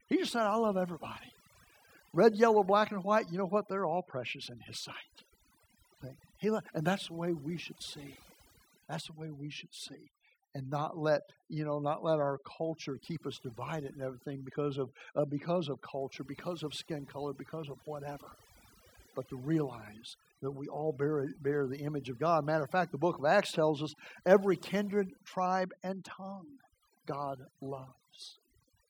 He just said, I love everybody. Red, yellow, black, and white, you know what? They're all precious in His sight. He, and that's the way we should see. That's the way we should see and not let you know not let our culture keep us divided and everything because of uh, because of culture because of skin color because of whatever but to realize that we all bear, bear the image of god matter of fact the book of acts tells us every kindred tribe and tongue god loves